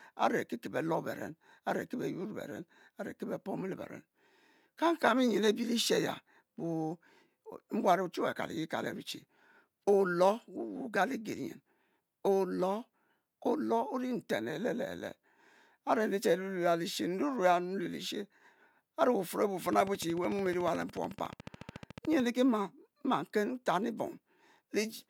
a're kike belor beren a're kike beyuor le beren a're ke be'pomo le beren, kaukang benyin abi le-eshe aya kpoo, nwan ochuwue a'kaliyekalo arue che olor wu'wu ogalige nyen, olor’ olor ori nten le-he-le le-he-le, a're nri chu lue-lue ya le'eshe nrurue ya nlue le-eshe, a're wufuour abufena, abu che ewumom eri wa le enipuo mpam nyi nrima mman ken ntani bom